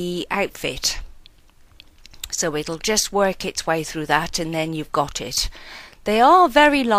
the outfit so it'll just work its way through that and then you've got it they are very